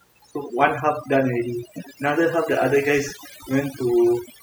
so one half done already another half the other guys went to